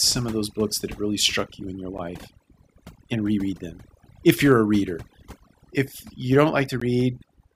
some of those books that have really struck you in your life and reread them if you're a reader. If you don't like to read